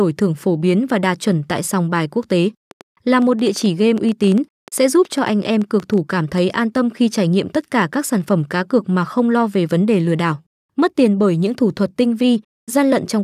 đổi thưởng phổ biến và đạt chuẩn tại sòng bài quốc tế. Là một địa chỉ game uy tín, sẽ giúp cho anh em cược thủ cảm thấy an tâm khi trải nghiệm tất cả các sản phẩm cá cược mà không lo về vấn đề lừa đảo, mất tiền bởi những thủ thuật tinh vi, gian lận trong